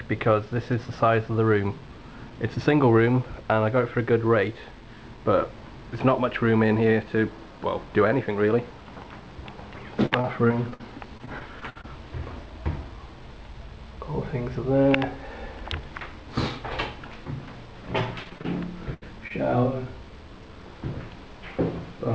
because this is the size of the room. It's a single room and I got it for a good rate, but there's not much room in here to, well, do anything really. Bathroom. All things are there. Shower. Bath.